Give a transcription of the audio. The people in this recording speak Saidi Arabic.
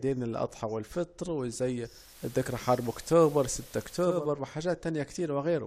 الاضحى والفطر وزي حرب اكتوبر ستة اكتوبر وحاجات تانية كتير وغيره